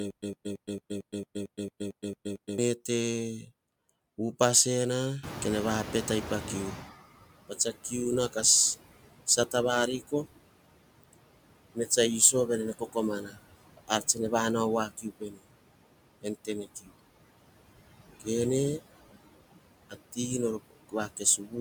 pene teypa ena. Kene vapetai pah kiu kiu nau kah sata variko, ene tsa iso kah kokomana eni tsene vanao voa kiu pene kene ati nor vakes